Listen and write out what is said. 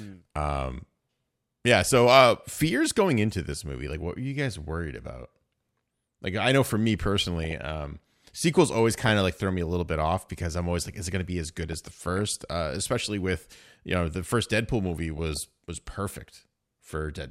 Um, yeah. So, uh, fears going into this movie, like, what were you guys worried about? Like, I know for me personally, um, sequels always kind of like throw me a little bit off because I'm always like, is it going to be as good as the first? Uh, especially with, you know, the first Deadpool movie was was perfect for